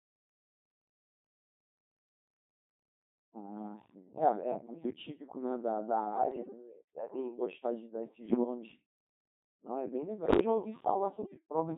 Ah, sim. É, é meio típico, né, da, da área, né? Eles devem gostar de dar esses nomes. Não, é bem legal. Eu já ouvi falar sobre prova